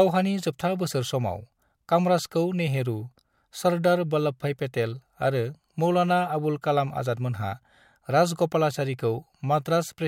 दावहानि जोबथा बोसोर समाव, कामराजखौ नेहरू, सर्दार वल्लभभाई पेटेल आरो मौलाना आबुल कालाम आजादमोनहा राजग'पालाचारीखौ माद्रास